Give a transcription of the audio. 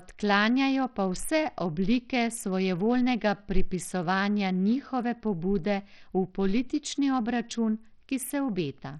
Odklanjajo pa vse oblike svojevoljnega pripisovanja njihove pobude v politični obračun, ki se obeta.